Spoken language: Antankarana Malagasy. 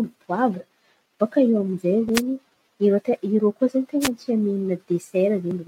poavra. Baka iô aminzay zen̈y tena, irô koa zen̈y ten̈a tia mihina desaira zen̈y irô.